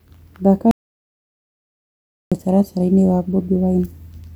thaka mũtarataraĩnĩ wa boby wine